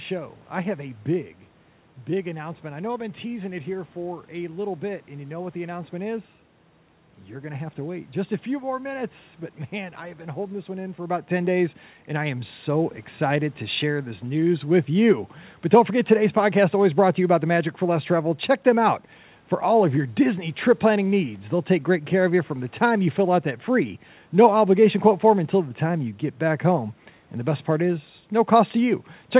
show, I have a big, big announcement. I know I've been teasing it here for a little bit, and you know what the announcement is? You're going to have to wait just a few more minutes. But man, I have been holding this one in for about 10 days, and I am so excited to share this news with you. But don't forget, today's podcast always brought to you about the Magic for Less Travel. Check them out for all of your Disney trip planning needs. They'll take great care of you from the time you fill out that free, no obligation quote form until the time you get back home. And the best part is, no cost to you. Check